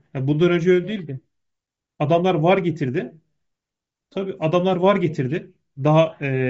Ya bundan önce öyle değildi. Adamlar VAR getirdi. Tabii adamlar VAR getirdi. Daha e,